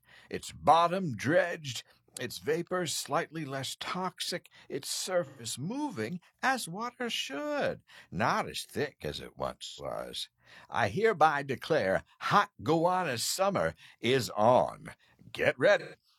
Its bottom dredged, its vapors slightly less toxic, its surface moving as water should, not as thick as it once was. I hereby declare hot Gowanus summer is on. Get ready.